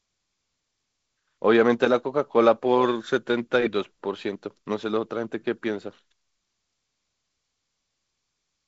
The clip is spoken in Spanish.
Obviamente la Coca-Cola por setenta y dos por ciento No sé la otra gente qué piensa.